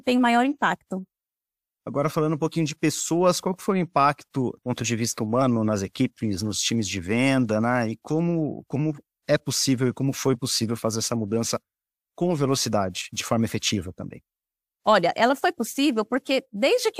têm maior impacto. Agora falando um pouquinho de pessoas, qual foi o impacto do ponto de vista humano nas equipes, nos times de venda, né? E como, como é possível e como foi possível fazer essa mudança com velocidade, de forma efetiva também? Olha, ela foi possível porque desde que